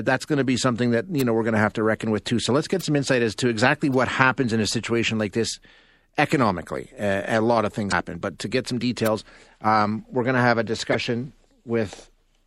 that's going to be something that you know we're going to have to reckon with too. So let's get some insight as to exactly what happens in a situation like this economically. Uh, a lot of things happen, but to get some details, um, we're going to have a discussion with